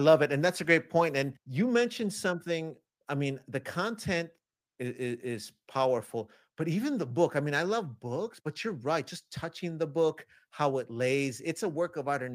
love it, and that's a great point. And you mentioned something. I mean, the content is, is powerful. But even the book, I mean, I love books, but you're right. Just touching the book, how it lays, it's a work of art in